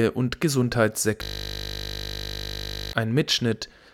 und Gesundheitssektor Ein Mitschnitt